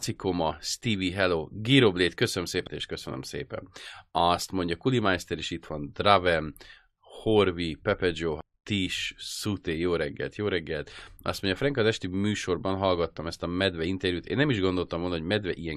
Pacikoma, Stevie, hello, Giroblét, köszönöm szépen előfizetést, köszönöm szépen. Azt mondja Kulimeister is itt van, Draven, Horvi, Pepe Johan, Tis, Szuté, jó reggelt, jó reggelt. Azt mondja, Frank az esti műsorban hallgattam ezt a medve interjút. Én nem is gondoltam volna, hogy medve ilyen